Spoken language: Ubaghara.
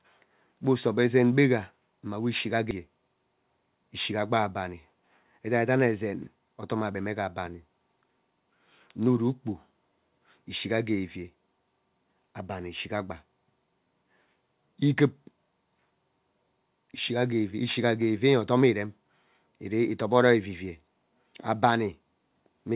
bee uso be ezeen gbegha mmawe ishiga gee ishiga gba abani edaidene ezen odom ebe mme gee abani mme urukpu ishuga gee evivei abani ishuga gee evivei nye odom ivem ive idoboro evivei abani mme